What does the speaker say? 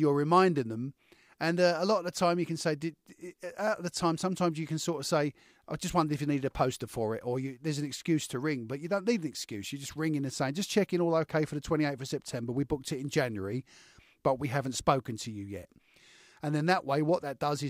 you're reminding them and uh, a lot of the time, you can say, did, at uh, the time, sometimes you can sort of say, I just wondered if you needed a poster for it, or you, there's an excuse to ring, but you don't need an excuse. You're just ringing and saying, just checking all okay for the 28th of September. We booked it in January, but we haven't spoken to you yet. And then that way, what that does is